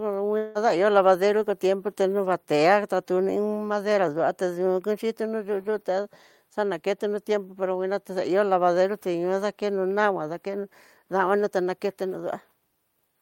nguena nguai lavadero, kotien kotien, tatuni madera yua kuxhitono, yu yuté xanakeno tiempo pero kuinate ihó lavadero teño dakeno nama dakeno namana ta dakeno damana ta nakeno yu'á